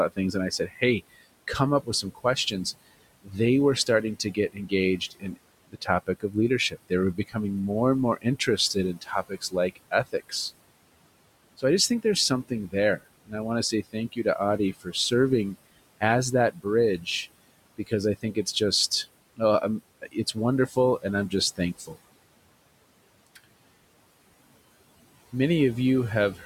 about things, and I said, Hey, come up with some questions, they were starting to get engaged in the topic of leadership. They were becoming more and more interested in topics like ethics. So I just think there's something there. And I want to say thank you to Adi for serving as that bridge because I think it's just, oh, it's wonderful. And I'm just thankful Many of you have